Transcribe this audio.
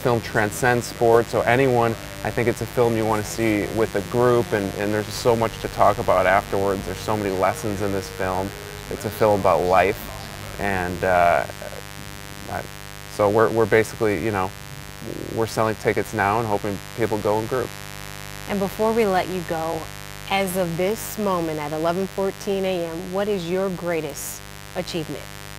film transcends sports. So anyone, I think it's a film you want to see with a group, and, and there's so much to talk about afterwards. There's so many lessons in this film. It's a film about life, and uh, I, so we're, we're basically, you know, we're selling tickets now and hoping people go in groups. And before we let you go, as of this moment at 11:14 a.m., what is your greatest achievement?